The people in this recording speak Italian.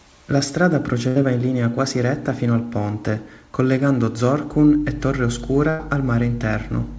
La strada procedeva in linea quasi retta fino al ponte, collegando Zorqun e Torre Oscura al mare interno.